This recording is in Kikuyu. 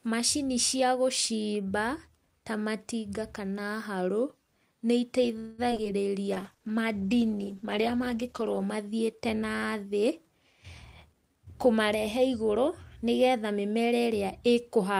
Macini cia gũciimba ta matinga kana harũ nĩiteithagĩrĩria madini marĩa mangĩkorwo mathiĩte na thĩ kũmarehe igũrũ nĩgetha mĩmera ĩrĩa ĩkũhandwo